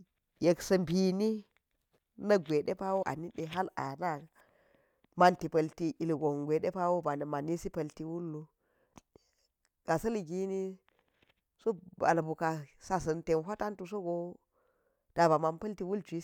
yeksa̱ bini na̱kgwai ɗepawo a niɗe har ana̱ manti pa̱lti ilgon depa̱wo ba̱ ma̱nisi pa̱lti klullu, ga̱sa̱l gini suk ba̱l buka̱ sa̱ sa̱n ten hui ta̱ntu sogo ɗaba̱ ma̱n pa̱lti